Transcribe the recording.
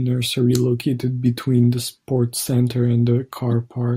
Nursery located between the sports centre and the car park.